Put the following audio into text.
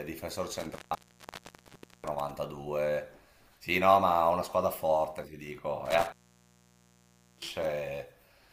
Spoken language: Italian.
difensori 92. Sì, no, ma ho una squadra forte, ti dico. e,